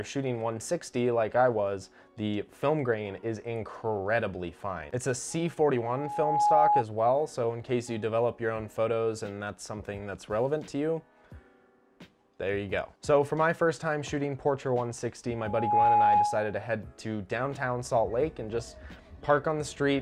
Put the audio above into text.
shooting 160 like I was, the film grain is incredibly fine. It's a C41 film stock as well. So in case you develop your own photos and that's something that's relevant to you, there you go. So for my first time shooting Portra 160, my buddy Glenn and I decided to head to downtown Salt Lake and just park on the street